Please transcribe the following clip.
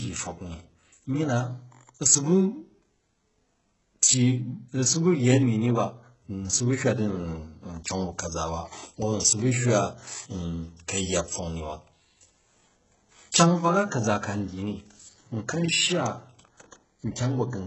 dyyi shok ni nyyi na su̱ bu̱ tyyi n su bu̱ ryyi a̱mi ba n sa bu̱ hywa di ncong bu̱ ka̱za ba au n sa bu̱ hywa di nka yya pfwong ni ba, kyang nbvak a ka̱za ka ndyyi ni nkan shya nkyang ba̱gungang